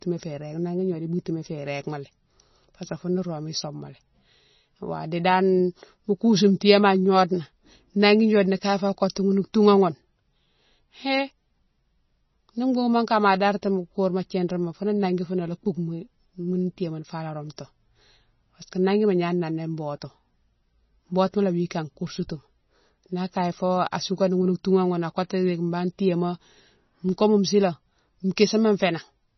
boutouma fé réke, nangui gnode na boutouma fé rékema lé parce que foune rome isamalé. Wa di dane mo kousou tiyéma an gnode na nagui gnode na kaye fa kotou ghoune toughane ghoune hé ni boughoune mo kama ma dadi tini mo kourma thirine ma foune nangui foune ala pouke ghounou tiyé moune fo ala roumtoumi parce que nangui ma agna noné botou, botouma lé awi ka kousourtou na kaye fo asougani ghoune toughane ghoune akotou yiki bane tiyéma ukoboune silan, kisima fénan.